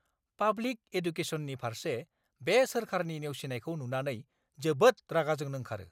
Public एडुकेसननि फारसे बे सोरखारनि नेवसिनायखौ नुनानै जोबोद रागा जोंनो ओंखारो!